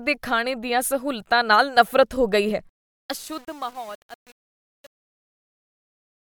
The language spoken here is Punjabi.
ਦੇ ਖਾਣੇ ਦੀਆਂ ਸਹੂਲਤਾਂ ਨਾਲ ਨਫ਼ਰਤ ਹੋ ਗਈ ਹੈ ਅਸ਼ੁੱਧ ਮਾਹੌਲ ਅਤੇ ਗੰਦੇ ਟੇਬਲ ਸੱਚਮੁੱਚ